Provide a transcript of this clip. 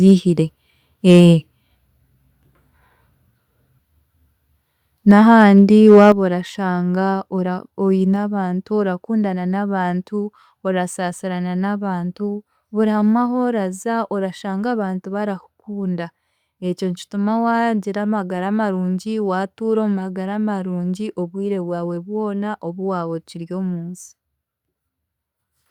oziihire, N'ahandi waaba orashanga ora- oine abantu, orakundana n'abantu, orasaasirana n'abantu, buri hamwe ahoraza orashanga abantu barakukunda, ekyo nikituma waagira amagara marungi, waatuura omu magara marungi obwire bwawe bwona obu waaba okiri omunsi.